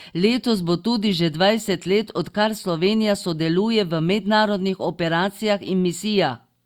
Letos bo tudi že dvajset let, odkar Slovenija sodeluje v mednarodnih operacijah in misijah.